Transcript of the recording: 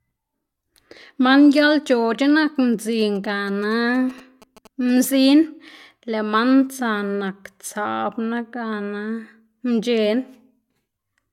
man ngiaꞌlc̲h̲oc̲h̲e nak mdzin gana mzin. Lëꞌ man ntsan nak tsaꞌbna gana mc̲h̲ena.